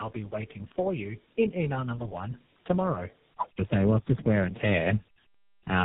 I'll be waiting for you in email number one tomorrow. To say, well, it's just wear and tear.